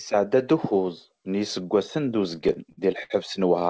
Yesɛedda-d ukkuẓ n yiseggasen d uzgen di lḥebs n